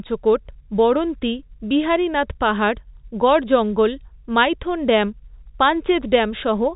গড়পঞ্চকোট, বড়ন্তি, বিহারীনাথ পাহাড়, Garh Jangal, Maithon dam, Panchet dam সহ